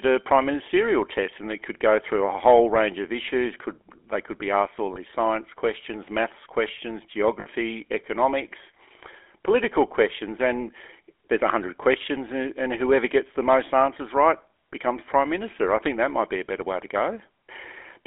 a Prime Ministerial test and they could go through a whole range of issues. Could They could be asked all these science questions, maths questions, geography, economics political questions, and there's 100 questions, and whoever gets the most answers right becomes Prime Minister. I think that might be a better way to go.